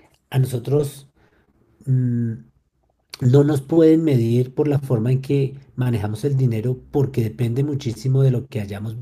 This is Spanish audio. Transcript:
a nosotros mm, no nos pueden medir por la forma en que manejamos el dinero porque depende muchísimo de lo que hayamos